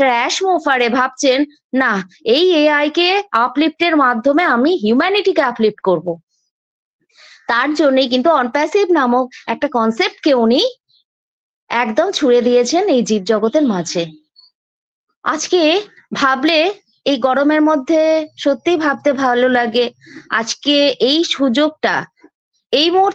অ্যাশমোফারে ভাবছেন না এই এআই কে আপলিফটের মাধ্যমে আমি হিউম্যানিটিকে আপলিফ্ট করব তার জন্যই কিন্তু অনপ্যাসিভ নামক একটা কনসেপ্টকে উনি একদম ছুড়ে দিয়েছেন এই জীব জগতের মাঝে আজকে ভাবলে এই গরমের মধ্যে সত্যি ভাবতে ভালো লাগে আজকে এই সুযোগটা এই মুহূর্তে